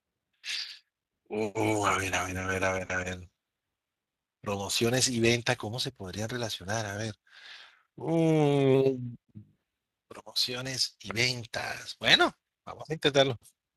Uh, a ver, a ver, a ver, a ver, a ver. Promociones y venta, ¿cómo se podrían relacionar? A ver. Uh, promociones y ventas. Bueno, vamos a intentarlo.